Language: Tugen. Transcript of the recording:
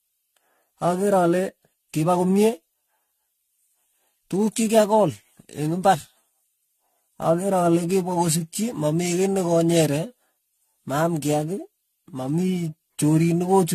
akere ale kipakomie, tukuk chikyakool eng' imbar, akere ale kipwa kosikchi mamii kei nekonyere, maam kiaki, mamii choriin nokochutu